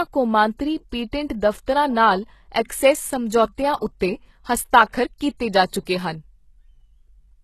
ਕੌਮਾਂਤਰੀ ਪੇਟੈਂਟ ਦਫ਼ਤਰਾਂ ਨਾਲ ਅਕਸੈੱਸ ਸਮਝੌਤਿਆਂ ਉੱਤੇ ਹਸਤਾਖਰ ਕੀਤੇ ਜਾ ਚੁੱਕੇ ਹਨ।